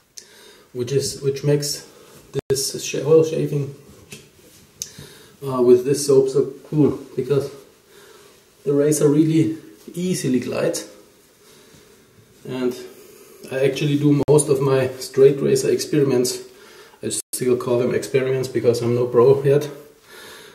which is which makes this sh oil shaving uh, with this soap so cool because the razor really easily glides and I actually do most of my straight razor experiments I still call them experiments because I'm no pro yet